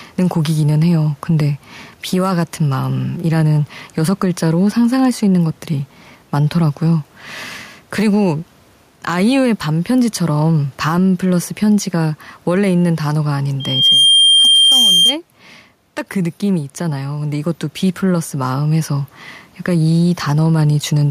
곡이기는 해요. 근데 비와 같은 마음이라는 여섯 글자로 상상할 수 있는 것들이 많더라고요. 그리고 아이유의 밤 편지처럼 밤 플러스 편지가 원래 있는 단어가 아닌데 이제 합성어인데 딱그 느낌이 있잖아요. 근데 이것도 B 플러스 마음에서 약간 이 단어만이 주는